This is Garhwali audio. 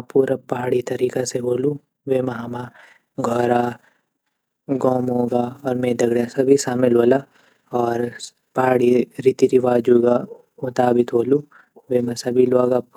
साधारण लेकिन ख़ुशी से भर्यूँ दिन वोलू दगड़ियूँ और परिवार दगड़ी समय बितोंलू, केक